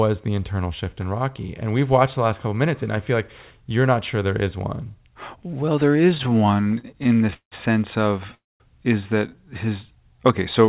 was the internal shift in Rocky? And we've watched the last couple minutes, and I feel like you're not sure there is one. Well, there is one in the sense of is that his okay. So,